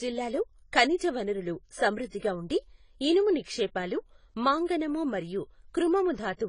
జిల్లాలో ఖనిజ వనరులు సమృద్ధిగా ఉండి, ఇనుము నిక్షేపాలు, మాంగనము మరియు క్రుమము ధాతువులు